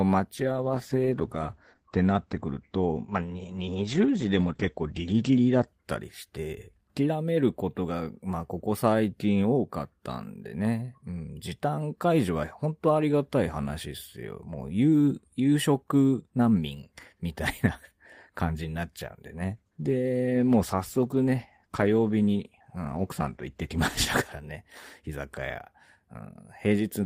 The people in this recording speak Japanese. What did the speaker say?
待ち合わせとかってなってくると、まあ、20時でも結構ギリギリだったりして、諦めることが、まあ、ここ最近多かったんでね。うん、時短解除は本当ありがたい話っすよ。もう、夕、夕食難民みたいな感じになっちゃうんでね。で、もう早速ね、火曜日に、うん、奥さんと行ってきましたからね、居酒屋。うん、平日